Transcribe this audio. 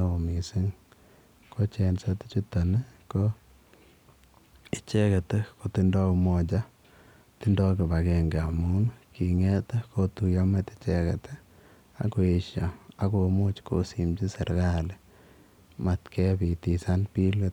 neo missing ko GEN-Z' ichuton icheket kotindoo umoja tindoo kipakenge amun king'et kotuiyo met icheket ii akoesio akomuch kosimchi serikali mat kepitisan bilit